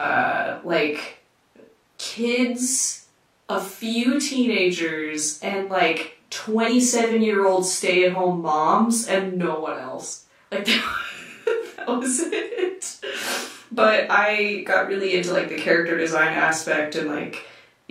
uh like kids, a few teenagers and like 27-year-old stay-at-home moms and no one else. Like that, that was it but I got really into like the character design aspect and like